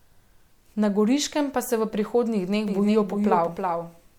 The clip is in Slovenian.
Na Goriškem pa se v prihodnjih dneh bojijo poplav.